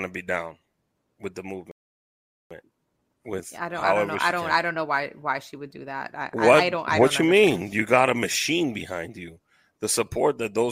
to be down with the movement. With I don't, I don't know, I don't, can. I don't know why why she would do that. I, what, I, don't. I what don't you understand. mean? You got a machine behind you. The support that those